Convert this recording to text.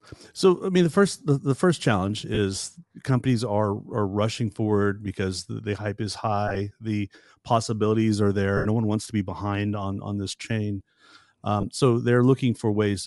So, I mean, the first the, the first challenge is companies are are rushing forward because the, the, hype is high, the possibilities are there. No one wants to be behind on on this chain, um, so they're looking for ways